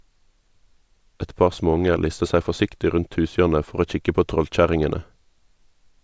Et par småunger lister seg forsiktig rundt hushjørnet for å kikke på trollkjerringene ...